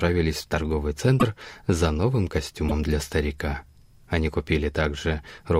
направились в торговый центр за новым костюмом для старика. Они купили также